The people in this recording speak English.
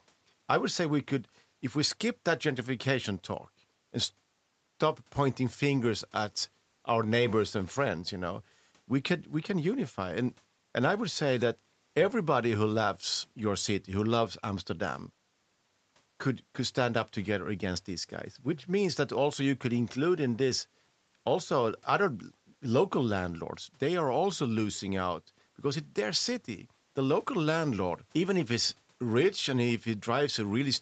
I would say we could, if we skip that gentrification talk and stop pointing fingers at our neighbors and friends, you know, we could we can unify. And and I would say that everybody who loves your city, who loves Amsterdam, could could stand up together against these guys, which means that also you could include in this also other local landlords. They are also losing out because it's their city. The local landlord, even if he's rich and if he drives a really